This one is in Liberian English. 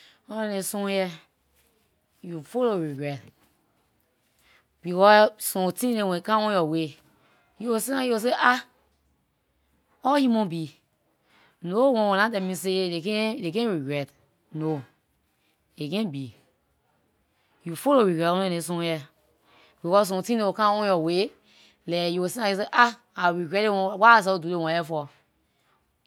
Under neath this sun here, you force to regret, because some things dem when it come on yor way, you will sit down you will say ahh! All human being, no one will nah tell me say they can't they can't regret, no, aay can't be, you force to regret under this sun here because some thing dem will come on yor way; like you will sit down and say ahh! I regret this one, why I suppose to do this one here for.